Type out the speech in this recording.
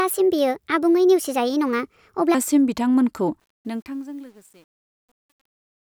जेब्लासिम बेयो आबुङै नेवसिजायै नङा, अब्लासिम बिथांमोनखौ नोंथांजों लोगोसे उखिलनि